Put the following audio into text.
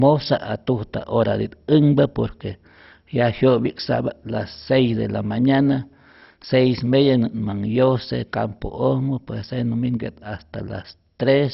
mojsa a tujta orati't änhpa, por que ya jyo'pi'k sa'pa't las seis de la mañana, seis y media nä't manh yose campo'ojmä pues jenä' minke'ta't hasta las tres